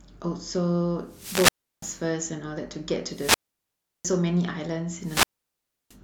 also transfers and all that to get to so many islands